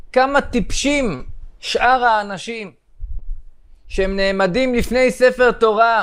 כמה טיפשים שאר האנשים שהם נעמדים לפני ספר תורה,